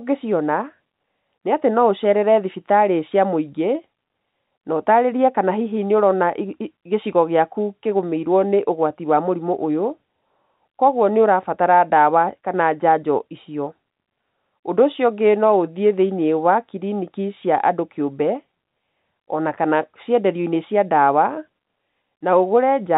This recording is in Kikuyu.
ũngĩciona, nĩ atĩ noũcerere thibitarĩ cia mũingĩ, na ũtarĩrie kana nĩũrona gĩcigo gĩaku kĩgũmĩirwo nĩ ũgwati wa mũrimũ ũyũ, koguo nĩ ũrabatara ndawa kana njanjo icio. Ũndũ ũcio ũngĩ noũthiĩ thĩinĩ wa kiriniki cia andũ kĩũmbe, onakana cienderio-inĩ cia ndawa, na ũgũre